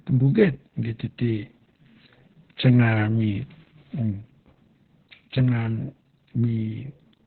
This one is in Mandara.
tumbu geit, geit tete tsanga mi, a tsanga mi